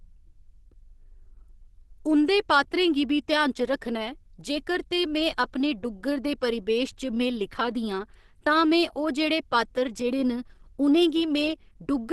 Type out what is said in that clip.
उंदे पात्रें गी बी घ्यान च रक्खना ऐ जेकर ते में अपने डुग्गर दे परिबेश च में लिखा दी आं ते में ओह् जेह्‌ड़े पात्र जेह्‌ड़े न उ'नें गी में डुग्गर